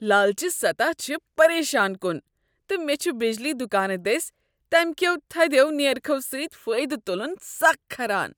لالچہِ سطح چھ پریشان کُن، تہٕ مےٚ چھ بجلی دکانہٕ دٔسۍ تمہ کٮ۪و تھدٮ۪و نیرخو سۭتۍ فٲیدٕ تٖلٖن سخ کھران۔